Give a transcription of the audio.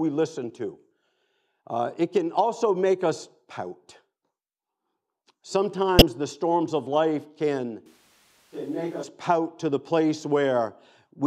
we listen to. Uh, it can also make us pout. Sometimes the storms of life can, can make us pout to the place where